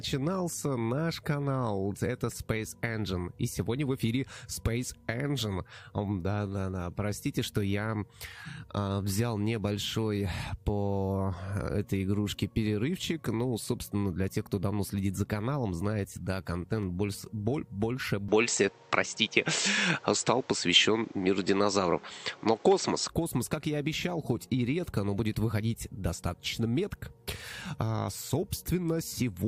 начинался наш канал. Это Space Engine. И сегодня в эфире Space Engine. Да-да-да, простите, что я э, взял небольшой по этой игрушке перерывчик. Ну, собственно, для тех, кто давно следит за каналом, знаете, да, контент больше, больше, больше, простите, стал посвящен миру динозавров. Но космос, космос, как я и обещал, замечал, хоть и редко, но будет выходить достаточно метко. А, собственно,